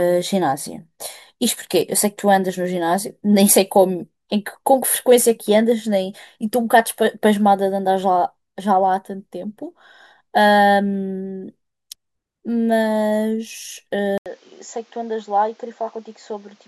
ah, ginásio. Isto porque eu sei que tu andas no ginásio, nem sei como, em que, com que frequência é que andas, nem, e estou um bocado espa- pasmada de andar já já lá há tanto tempo. Ah, mas eh, sei que tu andas lá e queria falar contigo sobre tipo